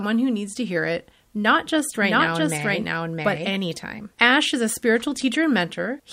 someone who needs to hear it, not just right now in May, but anytime. Ash is a spiritual teacher and mentor,